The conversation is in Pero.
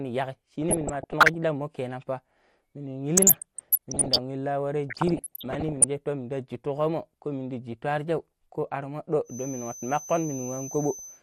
ka yaggai shi nin minano tinuamakenan fa na lin nyilina maniji darei jiri ni minjuatoi jitikomoi kominti jutoiariju ko aramoɗo domina nakum muniyamn koɓo